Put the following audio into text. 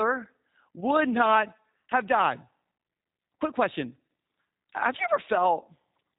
would not have died. Quick question Have you ever felt